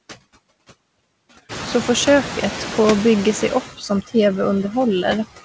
Så forsøket på å bygge seg opp som TV-underholder